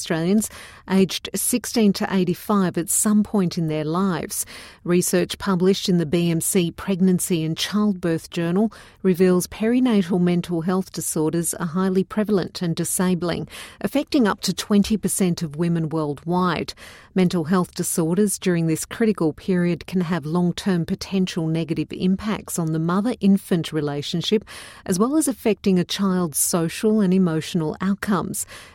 Australians aged 16 to 85 at some point in their lives. Research published in the BMC Pregnancy and Childbirth Journal reveals perinatal mental health disorders are highly prevalent and disabling, affecting up to 20% of women worldwide. Mental health disorders during this critical period can have long term potential negative impacts on the mother infant relationship relationship, as well as affecting a child's social and emotional outcomes.